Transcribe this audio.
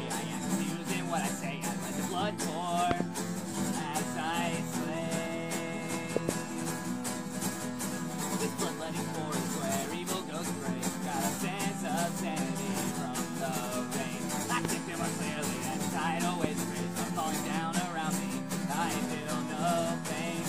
I am choosing what I say, I let the blood pour. This bloodletting forest where evil goes free. Got a sense of sanity from the rain. I think there more clearly as tidal waves free from falling down around me. I feel no pain.